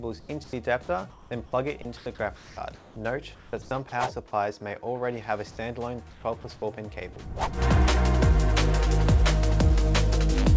into the adapter, then plug it into the graphics card. Note that some power supplies may already have a standalone 12 plus 4 pin cable.